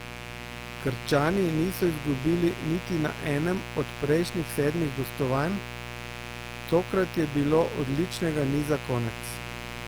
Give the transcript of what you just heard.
Krčani niso izgubili niti na enem od prejšnjih sedmih gostovanj, tokrat je bilo odličnega niza konec.